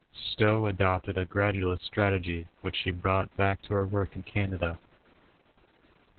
Stowe adopted a gradualist strategy which she brought back to her work in Canada.